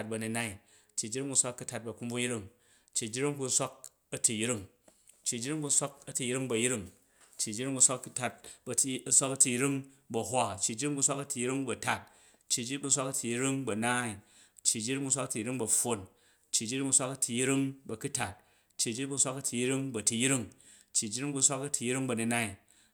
bu̱ a̱nanai, cci jring bu̱ nswak a̱kutat bu̱ a̱kunbvuyeing, cci jring bu̱ nswak a̱tuyring, cci jring bu̱ nswak a̱tuyring bu̱ a̱yring, cci jring bu̱ nswak a̱tuyring bu̱ atat, cci jring bu̱ nswak a̱tuyring bu̱ anaai, cci jring bu̱ nswak a̱tuyring bu̱ a̱kutat, cci jring bu̱ nswak a̱tuyring bu̱ a̱tuyring, cci jring bu̱ nswak a̱tuyring bu̱ a̱nunai,